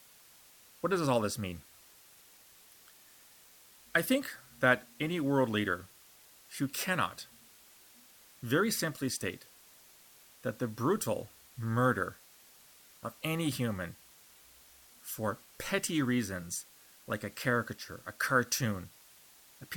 What does all this mean? I think that any world leader who cannot very simply state that the brutal murder of any human for petty reasons like a caricature, a cartoon, a